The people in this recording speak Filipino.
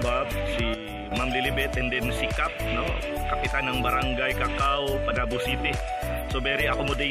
Bob, si Ma'am Lilibet and then si Kap, no? Kapitan ng Barangay Kakao, Panabo City. So very accommodating